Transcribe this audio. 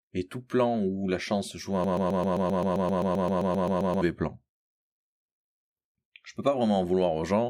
Et tout plan où la chance joue un mauvais plan. Je peux pas vraiment en vouloir aux gens.